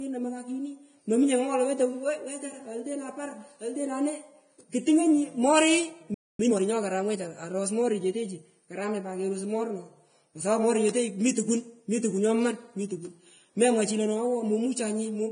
kenomoi pat kuyini imominye nyomwoghoi lo we wechara aitena par oltena ne itungonyi momi mi mori chokaramach wechara aros morichetechu karamach pat kerosoi morun lo kwa sapu morichetechu mi tukuh mi tukun nyoman mi tukun memwa chii lo no eeh momuchanye